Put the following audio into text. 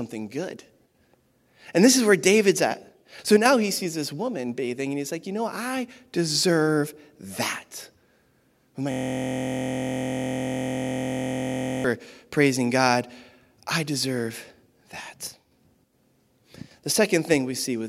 something good. And this is where David's at. So now he sees this woman bathing and he's like, you know, I deserve that. With my for praising God, I deserve that. The second thing we see with